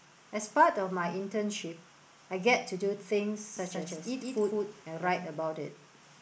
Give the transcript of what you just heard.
as part of my internship I get to do things such as eat food and write about it